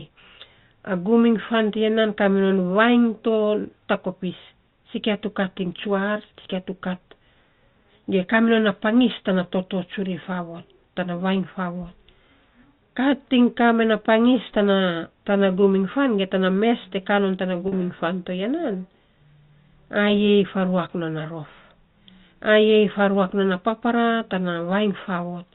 a gu iny fan toya nan kaminon vainy ton takopis, tsikia tu kat iny tsuar tsikia tu kat kaminon a pangas tana toto tsri faavot, tana fainy faavot. Kat iny kaa men na pangis tana tana tana gum iny fan ge tana mes te kaa non tana gum iny fan toya nan, ovei faruak non a rof, ayei faruak non a papara tana vavainy faavot,